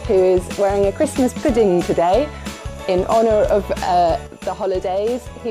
who is wearing a Christmas pudding today in honour of uh, the holidays. He